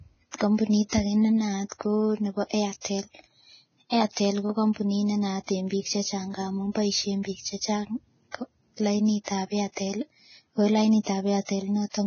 Kampunit ake nenaat ko nebo Airtel, Airtel ko kampunit ne naat en biik chechang amun boisien biik chechang lainit ab Airtel ih ako lainit ab Airtel initon